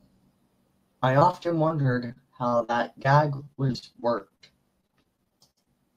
I've often wondered how that gag was worked.